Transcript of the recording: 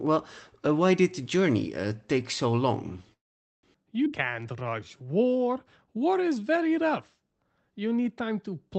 uh, why did the journey uh, take so long? You can't rush war. War is very rough. You need time to